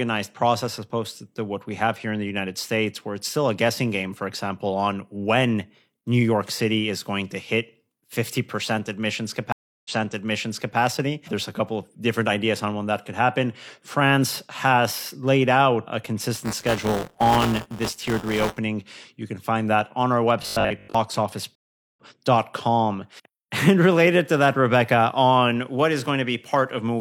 process as opposed to what we have here in the United States, where it's still a guessing game, for example, on when New York City is going to hit 50% admissions capacity. There's a couple of different ideas on when that could happen. France has laid out a consistent schedule on this tiered reopening. You can find that on our website, boxofficepro.com. And related to that, Rebecca, on what is going to be part of movie